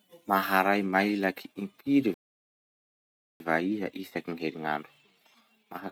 Maharay mailaky impiry va iha isaky gny herignandro?